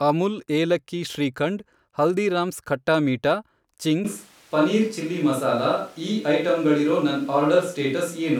ಅಮುಲ್ ಏಲಕ್ಕಿ shrikhand, Haldiram's Khatta Meetha, Ching's, paneer chilli masala ಈ ಐಟಂಗಳಿರೋ ನನ್ ಆರ್ಡರ್ ಸ್ಟೇಟಸ್ ಏನು?